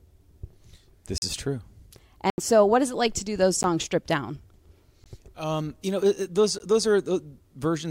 This is true. And so, what is it like to do those songs stripped down? Um, you know, those those are versions